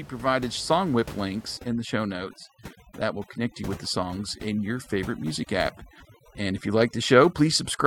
provided Songwhip links in the show notes. That will connect you with the songs in your favorite music app. And if you like the show, please subscribe,